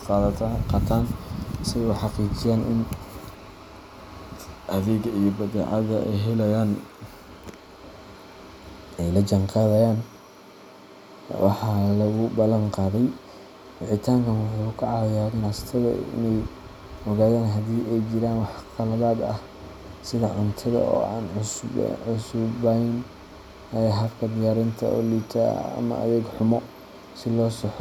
qaataan si ay u xaqiijiyaan in adeegga iyo badeecada ay helayaan ay la jaanqaadayaan waxa lagu balan qaaday. Wicitaankan wuxuu ka caawiyaa ganacsatada inay ogaadaan haddii ay jiraan wax khaladaad ah, sida cuntada oo aan cusubayn, habka diyaarinta oo liita, ama adeeg xumo, si loo saxo